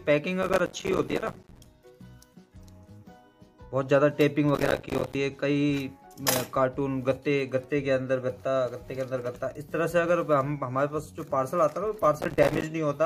packing अगर अच्छी होती है ना बहुत ज़्यादा टेपिंग वगैरह की होती है कई कार्टून गत्ते गत्ते के अंदर गत्ता गत्ते के अंदर गत्ता इस तरह से अगर हम हमारे पास जो पार्सल आता है ना वो पार्सल डैमेज नहीं होता